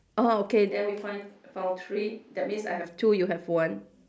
oh okay then we find found three that means I have two you have one